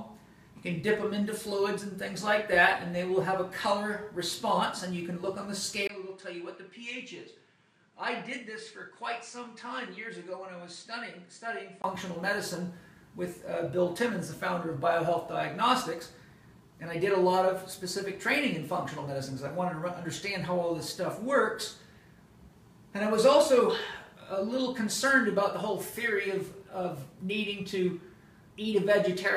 You can dip them into fluids and things like that, and they will have a color response, and you can look on the scale, it'll tell you what the pH is. I did this for quite some time years ago when I was studying, studying functional medicine with uh, Bill Timmins, the founder of Biohealth Diagnostics. And I did a lot of specific training in functional medicine because I wanted to understand how all this stuff works. And I was also a little concerned about the whole theory of, of needing to eat a vegetarian